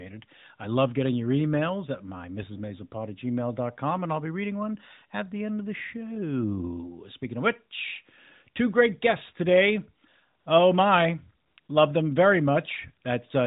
I love getting your emails at my Mrs. pod at gmail.com, and I'll be reading one at the end of the show. Speaking of which, two great guests today. Oh my. Love them very much. That's uh,